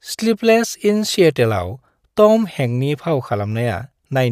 "sleepless in सिएटोल"आव टम हेंकनि फाव खालामनाया नायनो